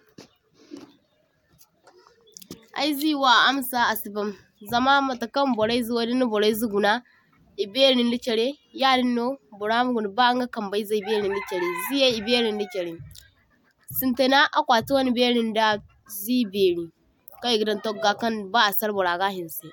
toh Ayy zee wo a amsa asibaŋ, zama matakaŋ boraizaiwo dinna burraizai guna e berinda chare yadinno bora ma guna ba inga kambayzai barinda chare zeeyay e bairinda charrai. Sintina akwati waŋe barinda zee beri kan egadan taggwa kan ba asara burra ga hinse,